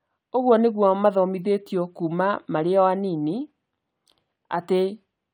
ũguo nĩguo mathomithĩtio kuuma marĩ o anini atĩ.